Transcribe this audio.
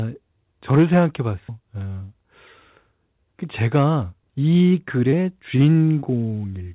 저를 생각해 봤어요. 예. 그 제가 이 글의 주인공일까?